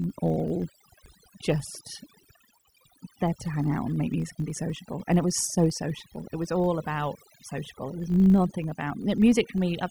all just there to hang out and make music and be sociable. And it was so sociable. It was all about sociable. It was nothing about music for me up